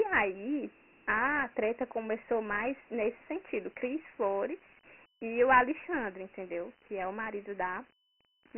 aí, a treta começou mais nesse sentido, Cris Flores e o Alexandre, entendeu? Que é o marido da